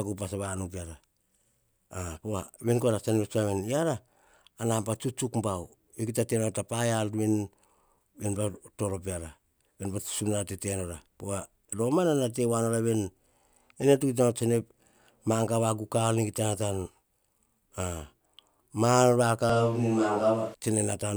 upas a vanu peara. Pova ven kora tsan vets woa ven, yiara a namba na tsuktsuk bau, kita ta nor ta paia ar veni, veni pa toro peara, po sum nara tete nora, pova romana nara te nora veni, ene to kita onoto nu tsene mangava akuk ta ar nene kita magavanu ar nene kita nata nu, ma ar vakav nene magava nene nata